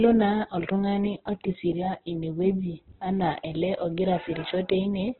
naa oltung'ani otisira ine wueji anaa ele ogira asirisho teine,